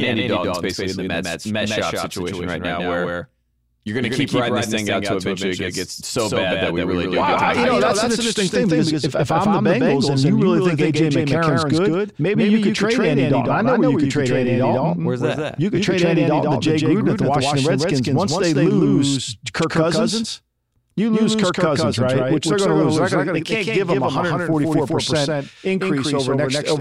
Yeah, and Andy Dalton's basically in the Mets Met shop situation right now, where you're going to keep riding this thing out to eventually it gets so bad that we really do. Well, I, you know, that's an interesting thing because if, if I'm the Bengals and you really think AJ McCarron's good, maybe you could trade Andy Dalton. I know where you could trade Andy Dalton. Where's that? You could trade Andy Dalton to Jay Gruden at the Washington Redskins once they lose Kirk Cousins. You lose Kirk Cousins, right? Which they're going to lose. They're not going to, they can't give him 144% increase over next